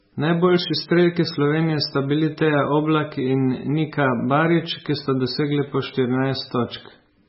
Najboljši strelki Slovenije sta bili Teja Oblak in Nika Barič, ki sta dosegli po štirinajst točk.